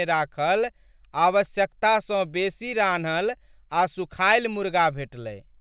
राखल आवश्यकतासँ बेसी रान्हल आ सुखायल मुर्गा भेटलै